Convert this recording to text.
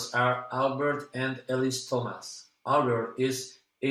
are Albert and Alice Thomas; Albert is